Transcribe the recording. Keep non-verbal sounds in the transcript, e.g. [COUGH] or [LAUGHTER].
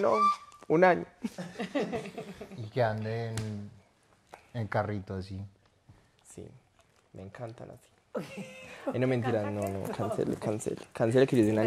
no. Un año. Y que ande en, en carrito así. Sí, me encantan así no mentira, no, no, [LAUGHS] cancele, cancele, cancele que yo una